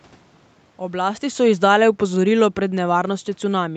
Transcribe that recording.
Oblasti so izdale opozorilo pred nevarnostjo cunamijev.